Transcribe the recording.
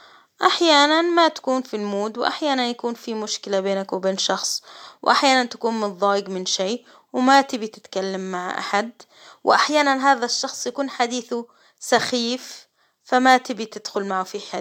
أحيانا ما تكون في المود، وأحيانا يكون في مشكلة بينك وبين شخص، وأحيانا تكون متضايق من شي وما تبي تتكلم مع أحد، وأحيانا هذا الشخص يكون حديثه سخيف فما تبي تدخل معه في